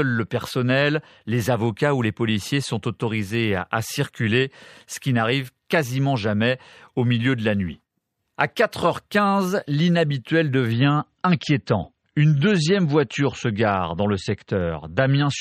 le personnel, les avocats ou les policiers sont autorisés à circuler, ce qui n'arrive quasiment jamais au milieu de la nuit. À 4h15, l'inhabituel devient inquiétant. Une deuxième voiture se gare dans le secteur. Damien